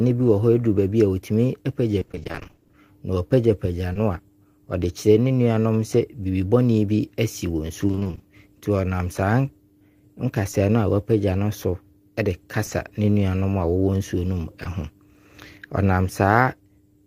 yi bi wɔ hɔ a, ɛduru baabi a ɔtumi pagya pagya no. Na ɔpagyapagya no a, ɔde kyerɛ ne nnuanom sɛ biribi bɔne bi asi wɔ nsuo no mu. Nti ɔnam saa nkaseɛ no a wapagya no so ɛde kasa ne nnuanom a wɔwɔ nsuo no mu no ɛho. Ɔnam saa